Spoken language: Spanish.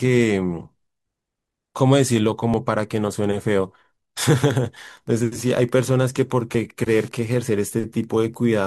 que, mm, ¿cómo decirlo? Como para que no suene feo. Entonces, sí, hay personas que porque creer que ejercer este tipo de cuidados